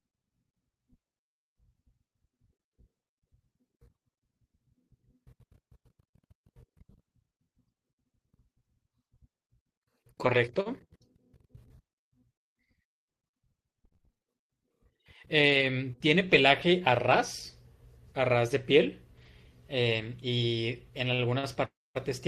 ¿correcto? Em, tiene pelaje a ras, a ras de piel, em, y en algunas par- partes